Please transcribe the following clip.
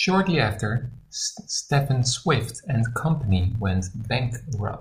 Shortly after, Stephen Swift and Company went bankrupt.